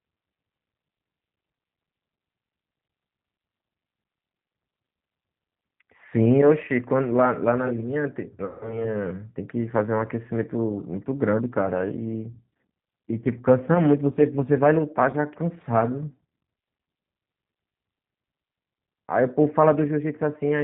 Sim, oxi, quando lá, lá na minha, te- lá minha, tem que fazer um aquecimento muito grande, cara. E, e tipo, cansa muito, você, você vai lutar já cansado. Aí o povo fala do jiu-jitsu assim, aí,